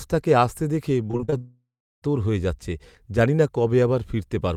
বাসটাকে আসতে দেখে মনটা কাতর হয়ে যাচ্ছে। জানিনা কবে আবার ফিরতে পারব।